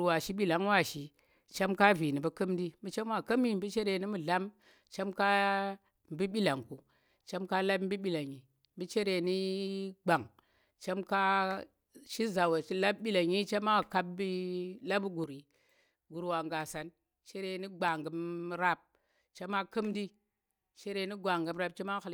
wa shi, mɓilang wa shi, chemka vu̱ nu̱ mɓu̱ kumndi chere nu̱ mu̱dlam chem ka lab mɓu̱ mɓilanggi mɓu chere nu̱ gwang chema ka shi zawa, chem ka shi zawari chema lab ghuri. ghur wa ngasan chere nu̱ gwanggum rap chema khumndi, chere nu gwanggum rap chema khul